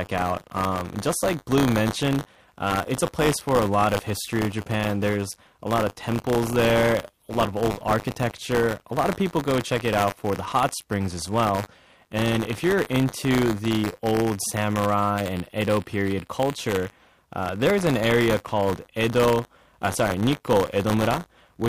out. Um, just like Blue mentioned, uh, it's a place for a lot of history of Japan. There's a lot of temples there, a lot of old architecture. A lot of people go check it out for the hot springs as well. And if you're into the old samurai and Edo period culture, uh, there's an area called Edo, uh, sorry, Nikko Edomura, which